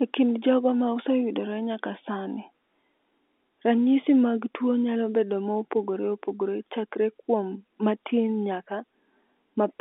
"E kind jogo ma oseyudore nyaka sani, ranyisi mag tuo nyalo bedo mopogore opogore chakre kuom matin nyaka mapek